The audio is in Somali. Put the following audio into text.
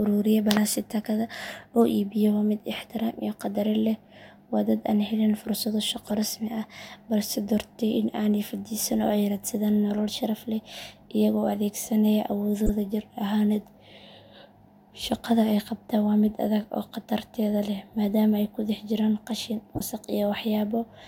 ururiya balaastikada oo iibiya waa mid ixtiraam iyo qadarin leh. Waa dad aan helin fursado shaqo rasmi ah balse doortay in aanay fadhiisan oo ay raadsadaan nolol sharaf leh iyaga oo adeegsanaya awoodooda jir ahaaneed. Shaqada ay qabtaan waa mid adag oo qatarteeda leh maadaama ay ku dhex jiraan qashin, wasakh iyo waxyaabo